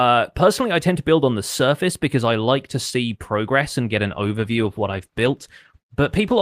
uh, personally, I tend to build on the surface because I like to see progress and get an overview of what I've built. But people